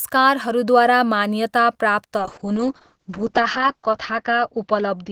पुरस्कारहरूद्वारा मान्यता प्राप्त हुनु भुताहा कथाका उपलब्धिहरू